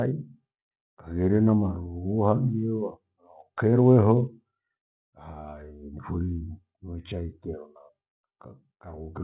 kangire na marughu hangio naokwereho, hai nifurie nnywe chai ikerola kha- khalongeluni